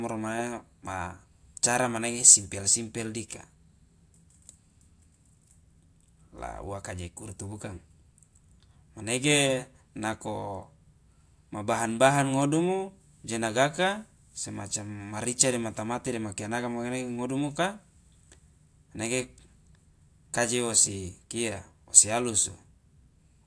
manena ma cara manege simpel simpel dika la uwa kaje ikurutu bukang manege nako ma bahan bahan ngodumu je nagaka semacam ma rica dema tamate dema kianaga menege ingodumoka manege kaje wosi kia wosi alusu